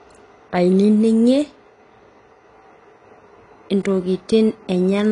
ainingie intokitin eyenak